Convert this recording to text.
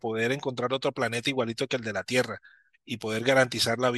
poder encontrar otro planeta igualito que el de la Tierra y poder garantizar la